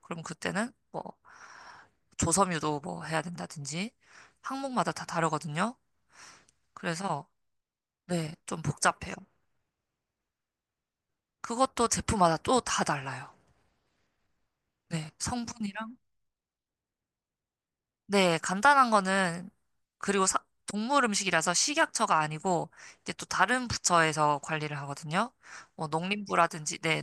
그럼 그때는 뭐 조섬유도 뭐 해야 된다든지 항목마다 다 다르거든요. 그래서 네, 좀 복잡해요. 그것도 제품마다 또 다 달라요. 네, 성분이랑? 네, 간단한 거는, 그리고 사- 동물 음식이라서 식약처가 아니고, 이제 또 다른 부처에서 관리를 하거든요. 뭐, 농림부라든지, 네,